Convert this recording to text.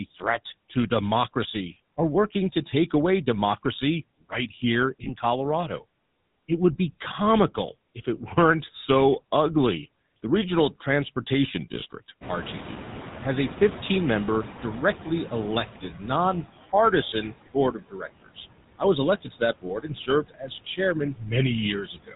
threat to democracy are working to take away democracy right here in Colorado. It would be comical if it weren't so ugly. The Regional Transportation District, RTD, has a 15 member, directly elected, nonpartisan board of directors. I was elected to that board and served as chairman many years ago.